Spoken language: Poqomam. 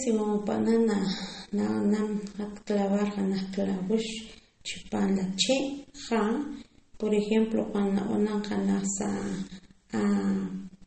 si wula mood pa'ana nab'anam hat clavar janaj kalaawux chi paam la chee' jaa por ejemplo cuando nab'anam janaj sa